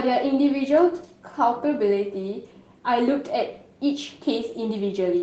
their individual culpability I looked at each case individually